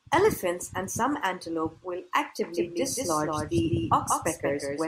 Elephants and some antelope will actively dislodge the oxpeckers when